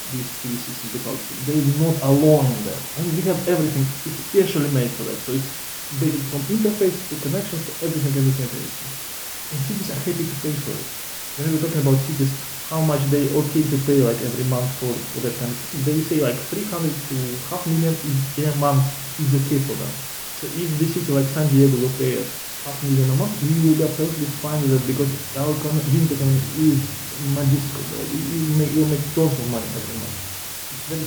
the CCTV system, the cloud system, they're not allowing that, and we have everything especially made for that. So it's basically from interface to connections to everything, everything, everything. And cities are happy to pay for it when we're talking about cities, how much they okay to pay like every month for, for that kind of system, they say like 300 to half million in a month is okay for them. So if the city like San Diego will pay us half million a month, we will be absolutely fine with that because our unit economy is majestical. We, we make, will make tons of money every month. It's very